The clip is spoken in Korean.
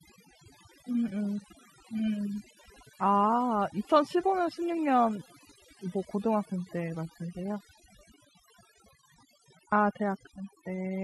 음, 음. 음. 아, 2015년, 16년, 뭐, 고등학생 때 말씀이세요? 아, 대학생